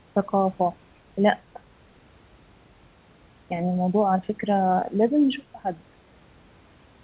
ثقافة لا يعني الموضوع على فكرة لازم نشوف حد